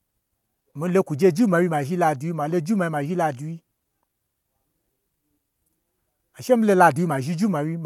mii lo kuje n jumawyi, ma zhi n ladiwyii milo n jumawyii ma zhi n ladiwyii she milo n ladiwyii mazhi n jumawyii, ma